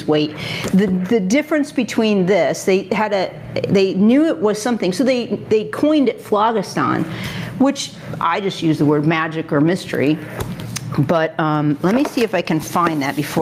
weight the the difference between this they had a they knew it was something so they they coined it phlogiston which I just use the word magic or mystery. But um, let me see if I can find that before